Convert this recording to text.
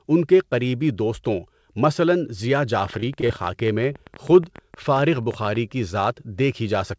اُن کے قریبی دوستوں مثلاً ضیاء جعفری کے خاکے میں خود فارغ بخاری کی ذات دیکھی جا